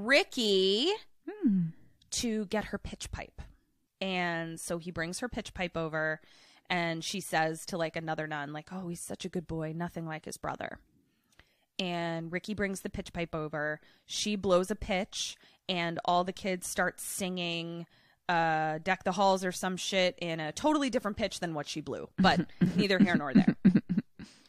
Ricky hmm. to get her pitch pipe. And so he brings her pitch pipe over, and she says to like another nun, like, "Oh, he's such a good boy, nothing like his brother." and Ricky brings the pitch pipe over. She blows a pitch, and all the kids start singing uh, Deck the Halls or some shit in a totally different pitch than what she blew, but neither here nor there.